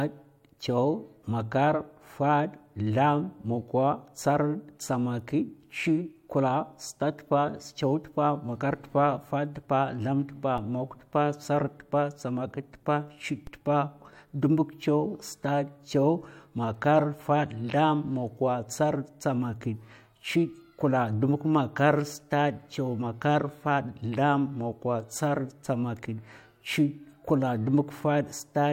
chaw, makar, fad, zlam, mokwa, tsarrd, tsamakid, chudè, kulla. stad tpa, chaw tpa, makar tpa, fad tpa, zlam, moktpa, tsarrd tpa, tsamakid tpa chudè tpa, d'mbuk chaw. stad, chaw, makar, fad, zlam, mokwa, tsarrd, tsamakid, chudè, kulla. d'mbuk makar. stad, chaw, makar, fad, zlam, mokwa, tsarrd, tsamakid, chudè, kulla. d'mbuk fad. stad,